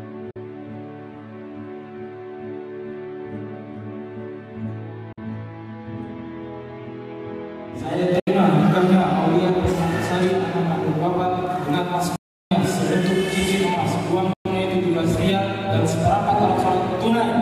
Saya terima nikahnya Aulia Pesantresari akan aku bapak dengan mas sebentuk cincin emas uang tunai 17 rial dan seperangkat alat sholat